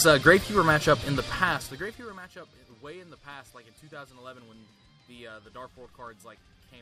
uh, Gravekeeper matchup in the past, the Gravekeeper matchup way in the past, like in 2011 when the uh, the Dark World cards like came